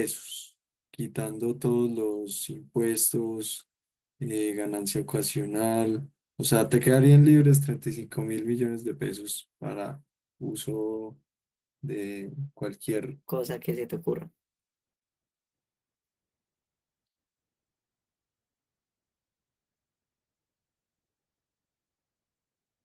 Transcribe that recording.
pesos, quitando todos los impuestos, eh, ganancia ocasional. O sea, te quedarían libres treinta y cinco mil millones de pesos para uso de cualquier cosa que se te ocurra.